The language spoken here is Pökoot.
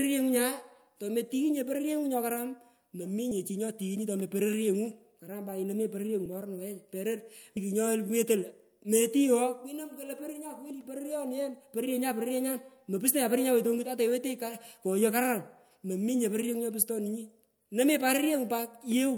pororyengu nyae tomotighinyinye pororyengu nyokaram mominye chii nyotighunyi tomo pororyengu karam pat inomenyi pororyengu morun wen poror mi kugh nyowetoi lo metighon kenam kulo pororyonay aa kweli pororyonu ye pororyenyan pororyenyan mopustenanye pororyenyan wetoi ongut ata kewetonyi ka koyogh kareran mominye pororyengu nyopustonunyi nomenyi pat pororyengu pat ye w